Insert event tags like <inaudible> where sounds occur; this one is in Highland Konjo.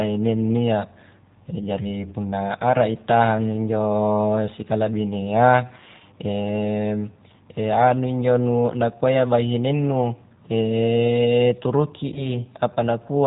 bahihengnu iya jari punna ara i tahan injo sikala binea <hesitation> anu injo nakuaia injo bahinengnu <hesitation> turuki apa nakua